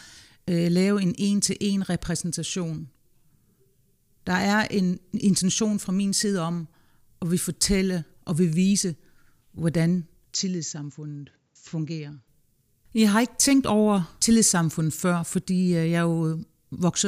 øh, lave en en-til-en repræsentation. Der er en intention fra min side om at vi fortælle og vi vise, hvordan tillidssamfundet fungerer. Jeg har ikke tænkt over tillidssamfundet før, fordi øh, jeg jo voksede